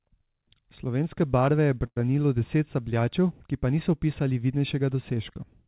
Slovenske barve je branilo deset sabljačev, ki pa niso vpisali vidnejšega dosežka.